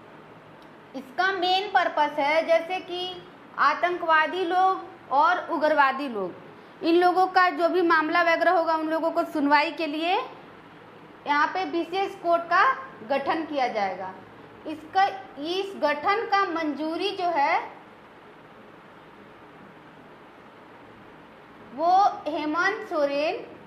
इसका main purpose है जैसे कि आतंकवादी लोग और उग्रवादी लोग इन लोगों का जो भी मामला वगैरह होगा उन लोगों को सुनवाई के लिए यहाँ पे विशेष कोर्ट का गठन किया जाएगा इसका इस गठन का मंजूरी जो है वो हेमंत सोरेन